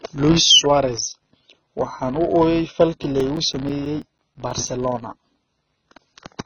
Luis Suarez: Waxaan u ooyay falkii la igu sameeyay Barcelona